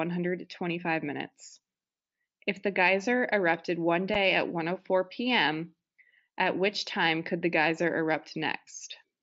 125 minutes. If the geyser erupted one day at 1:04 p.m., at which time could the geyser erupt next?